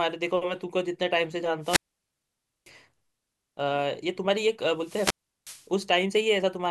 तुम्हारे देखो मैं तुमको जितने टाइम से जानता अ, ये तुम्हारी एक अ, उस टाइम से ही ऐसा तुम्हारा